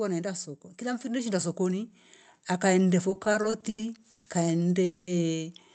anaenda soko kila mfiri shinda sokoni akaendefo karoti, kaende